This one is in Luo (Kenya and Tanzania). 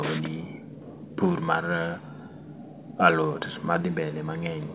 ilongoni pur mar alot madhi mbele mangeny